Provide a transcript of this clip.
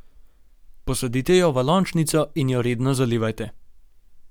Posadite jo v lončnico in jo redno zalivajte.